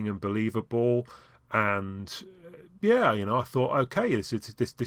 and believable and uh, yeah, you know, I thought, okay, this is this this